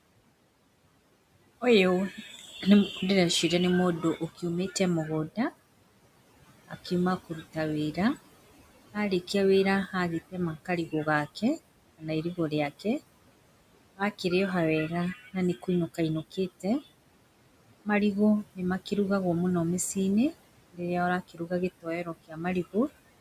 Ũyũ ndĩreciria nĩ mũndũ ũkiumĩte mũgũnda, akiuma kũruta wĩra na arĩkia wĩra agĩtema karigũ gake kana irigũ rĩake akĩrĩoha wega na nĩkũinũka ainũkĩte. Marigũ nĩma kĩrugagwo mũno mĩciĩ -inĩ rĩrĩa ũrakĩruga gĩtoero kĩa marigũ,